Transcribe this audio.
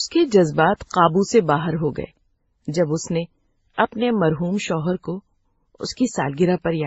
اس کے جذبات قابو سے باہر ہو گئے جب اس نے اپنے مرحوم شوہر کو اس کی سالگرہ پر